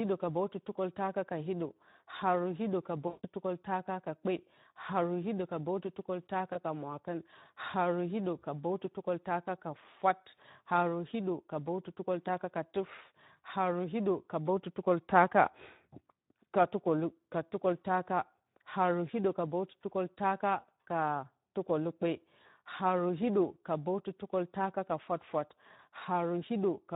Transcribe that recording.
hiɗǝ ka bǝwtɨ tukǝltaka ka hiɗo haru hiɗǝ ka bǝwtɨ tukǝltaka ka kpe haru hiɗǝ ka bǝwtɨ tukǝltaka ka mwakɨn haru hiɗǝ ka bǝwtɨ tukǝltaka a fwat haru hiɗǝ ka bǝwtɨ tukǝltaka ka tuf haru hiɗǝ ka bǝwtɨ tukǝltaka ka tukǝltaka haru hiɗǝ ka bǝwtɨ tukǝltaka ka tukǝlukpe haru hiɗǝ ka bǝwtɨ tukǝltaka ka fwafwat haru hiɗǝ ka